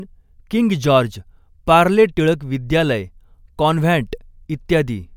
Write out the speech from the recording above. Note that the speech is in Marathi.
किंग जॉर्ज, पार्ले टिळक विद्यालय, कॉन्व्हॅट, इत्यादी.